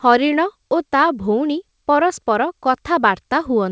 ହରିଣ ଓ ତା’ ଭଉଣୀ ପରସ୍ପର କଥାବାର୍ତ୍ତା